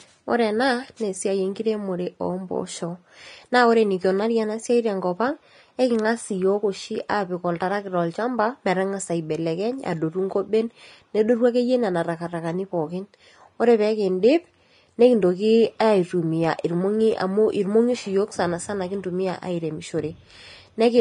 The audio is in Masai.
Ore ena neesiai enkiremore ompoosho naa ore enikunari ena siai tenkop ang eking'as iyiok oshi aapik oltarakita olchamba metang'asa aibelekenye adotu inkoben nedotu akeyie nena takatakani pookin ore pekindip nikintoki aitumia irmong'i amu irmong'i oshi sanasana oshi yiok sana sana kintumia airemishore